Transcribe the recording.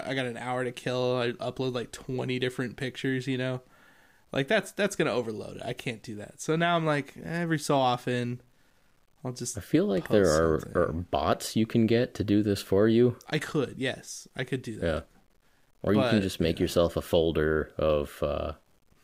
I got an hour to kill. I upload like 20 different pictures, you know. Like that's that's going to overload it. I can't do that. So now I'm like every so often I'll just I feel like there are, are, bots you can get to do this for you. I could, yes. I could do that. Yeah or you can just make yourself a folder of uh,